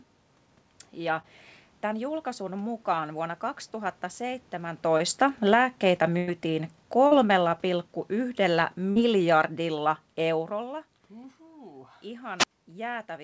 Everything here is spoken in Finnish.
– ja tämän julkaisun mukaan vuonna 2017 lääkkeitä myytiin 3,1 miljardilla eurolla. Uhuhu. Ihan jäätäviä